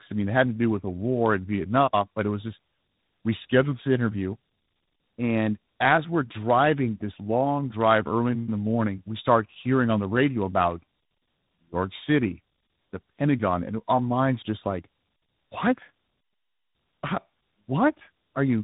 I mean, it had to do with a war in Vietnam, but it was just we scheduled this interview. And as we're driving this long drive early in the morning, we start hearing on the radio about New York City, the Pentagon, and our minds just like, what? Uh, what? Are you